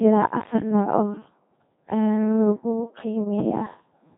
jira afar nooc oo caan ah oo leukemia ah.